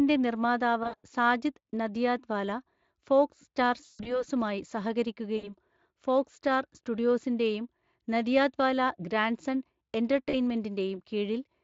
നിർമ്മാതാവ് Sajid Nadiadwala, Fox Star സ്റ്റുഡിയോസുമായി സഹകരിക്കുകയും ഫോക്‌സ് സ്റ്റാർ സ്റ്റുഡിയോസിൻ്റെയും, നദിയാദ്‌വാല ഗ്രാൻഡ്‌സൺ എൻറ്റർടൈൻമെൻറ്റിൻ്റെയും, കീഴിൽ